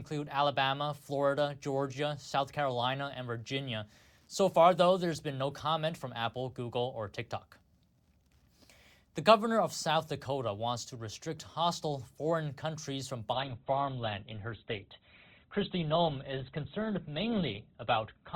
include Alabama, Florida, Georgia, South Carolina, and Virginia. So far, though, there's been no comment from Apple, Google, or TikTok. The governor of South Dakota wants to restrict hostile foreign countries from buying farmland in her state. Kristi Noem is concerned mainly about